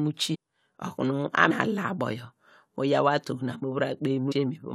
utiye okunu anun allayor abo yor mu yaw atuw na mu vata kpeiny mu atiye mu ivom